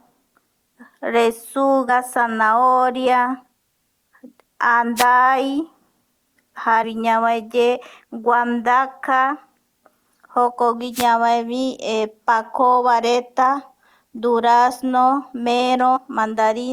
resuga, sanahoria andai, jarevi ñavaeye guandaka jokogui ñavaevi pakovareta, durazno, mero, mandarina,